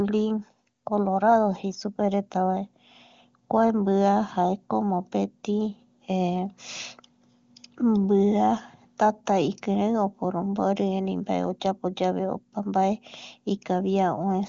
chapulin colorado jei supevaere kua jaeko mopeti mbia mbia tata ikirei oporombori erei mbae oyapoyave opa mbae ikavia oe